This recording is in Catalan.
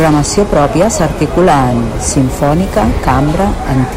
programació pròpia s'articula en: simfònica, cambra,